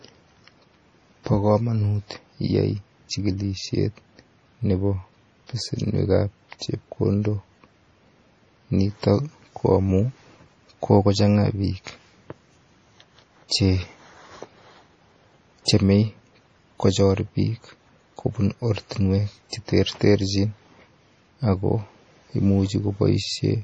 Bokomonut iyai chikilishet nebo besenwekab chepkondok nitok ko amun kokochanga bok chemie kochor bik kobun ortinwek cheterterji ako imuchi koboishe